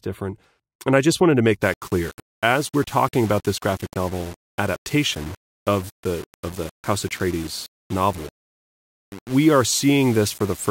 different. And I just wanted to make that clear. As we're talking about this graphic novel adaptation of the of the House Atreides novel, we are seeing this for the